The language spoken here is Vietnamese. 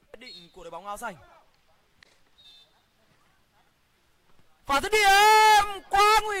quyết định của đội bóng áo xanh Và dứt điểm quá